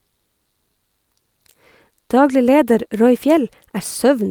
Daglig leder Roy Fjeld er søvnig